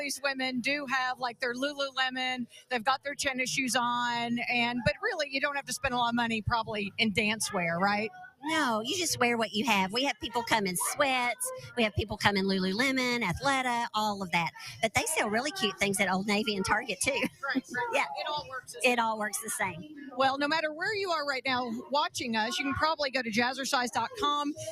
these women do have like their Lululemon. They've got their tennis shoes on and can, but really you don't have to spend a lot of money probably in dance wear, right? No, you just wear what you have. We have people come in sweats. We have people come in Lululemon, Athleta, all of that. But they sell really cute things at Old Navy and Target too. Right, right, yeah, it all works. it all works the same. Well, no matter where you are right now watching us, you can probably go to jazzercise.com.